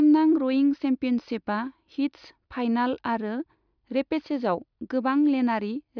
बुहुमनां रयिं चेम्पियनशिपा हीट्स, फाइनाल आरो रेपेचेजाव गोबां लेनारि